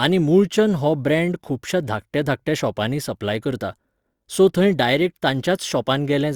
आनी मुळचंद हो ब्रेंड खुबशा धाकट्या धाकट्या शॉपानी सप्लाय करता, सो थंय डायरेक्ट तांच्याच शॉपांत गेलें